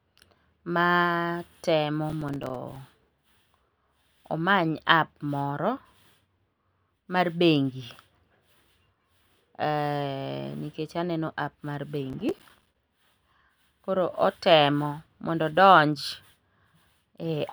ma temo mondo omany app moro mar bengi, nikech aneno app mar bengi, koro otemo mondo odonj e